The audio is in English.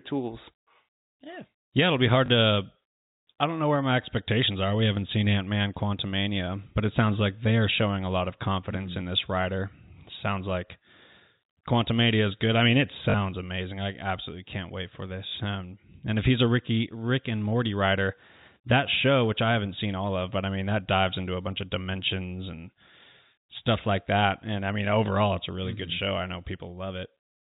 tools. Yeah. Yeah, it'll be hard to. I don't know where my expectations are. We haven't seen Ant Man Quantumania, but it sounds like they are showing a lot of confidence hmm. in this writer. It sounds like Quantumania is good. I mean, it sounds amazing. I absolutely can't wait for this. Um, and if he's a Ricky Rick and Morty writer, that show, which I haven't seen all of, but I mean, that dives into a bunch of dimensions and stuff like that. And I mean, overall, it's a really mm-hmm. good show. I know people love it.